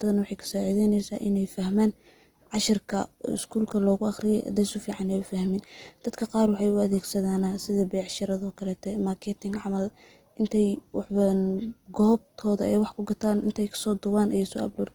ardana waxay kasacideynesa in ay fahman cashirka skulka logu aqriye haday sificn ay ufahmin. Dadka qar waxay u adegsadana sidha becsharada oo kalete marketting camal , intey gobtodha wax ay kugatan intay kasoduban ay so